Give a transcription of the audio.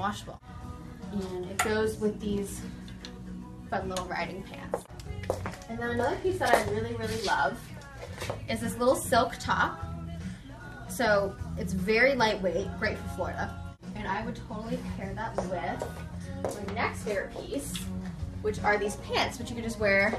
washable. And it goes with these fun little riding pants. And then another piece that I really, really love is this little silk top. So it's very lightweight, great for Florida. And I would totally pair that with my next favorite piece, which are these pants, which you can just wear